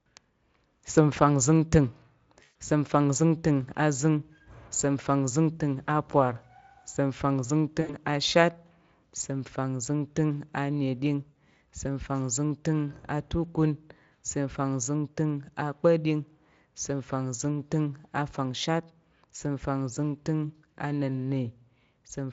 ìsəm fangzingting, ìsəm fangzəngtəng azəng, ìsəm fangzəngtəng apar, ìsəm fangzəngtəng ashat, ìsəm fangzəngtəng aneɗing, ìsəm fangzəngtəng atukun, ìsəm fangzəngtəng akpa̱ɗing, ìsəm fangzəngtəng afangshat, ìsəm fangzəngtəng anenne, ìsəm